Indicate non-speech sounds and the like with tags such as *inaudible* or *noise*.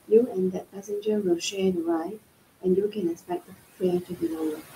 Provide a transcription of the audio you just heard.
you and that passenger will share the ride and you can expect the *unintelligible* fare to be lower